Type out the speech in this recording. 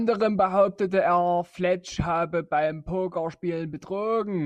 anderem behauptet er, Fletch habe beim Pokerspiel betrogen.